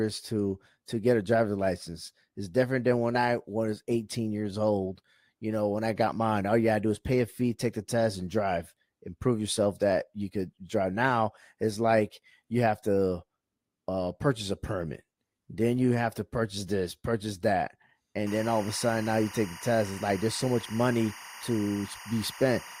to to get a driver's license. It's different than when I was 18 years old. You know, when I got mine, all you had to do is pay a fee, take the test, and drive, and prove yourself that you could drive. Now it's like you have to uh, purchase a permit, then you have to purchase this, purchase that and then all of a sudden now you take the test it's like there's so much money to be spent